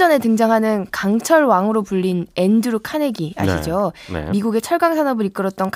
등장하는 강철 왕으로 불린 앤드루 카네기 네. 아시죠? 네. 네. 미국의 철강 산업을 이끌었던